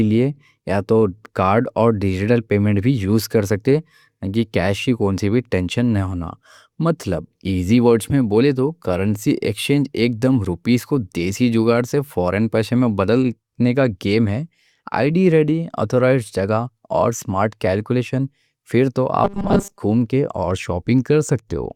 لیے یا تو کارڈ اور ڈیجیٹل پیمنٹ بھی یوز کر سکتے، کی کیش کی کائیں کوں بھی ٹینشن نہیں ہونا۔ مطلب ایزی ورڈ میں بولے تو کرنسی ایکسچینج ایک دم روپیز کو دیسی جگاڑ سے فورین پیسے میں بدلنے کا گیم ہے۔ آئی ڈی ریڈی، آتھورائزڈ جگہ اور سمارٹ کیلکولیشن، پھر تو آپ مزہ گھوم کے اور شاپنگ کر سکتے ہو۔